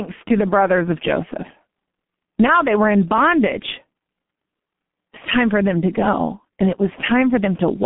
thanks to the brothers of Joseph. Now they were in bondage. It's time for them to go. And it was time for them to